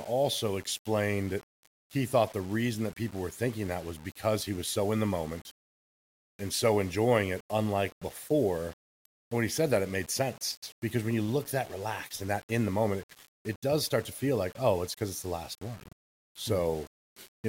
also explained that he thought the reason that people were thinking that was because he was so in the moment and so enjoying it, unlike before. And when he said that, it made sense because when you look that relaxed and that in the moment, it, it does start to feel like, oh, it's because it's the last one. So. Mm-hmm you